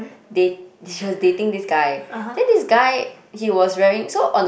they she was dating this guy then this guy he was wearing so on